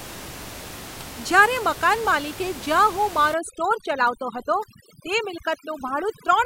જ્યારે મકાન માલિકે જ્યાં હું મારો સ્ટોર ચલાવતો હતો તે મિલકતનું ભાડું ત્રણ